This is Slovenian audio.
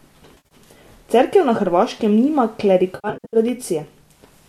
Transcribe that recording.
Cerkev na Hrvaškem nima klerikalne tradicije.